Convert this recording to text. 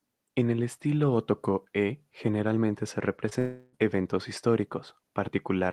En el estilo "Otoko-e" generalmente se representa eventos históricos, particularmente